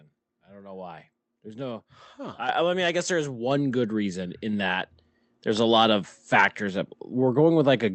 I don't know why. There's no. Huh. I, I mean, I guess there is one good reason in that there's a lot of factors that we're going with like a